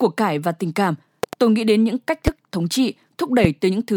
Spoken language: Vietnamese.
của cải và tình cảm. Tôi nghĩ đến những cách thức thống trị thúc đẩy tới những thứ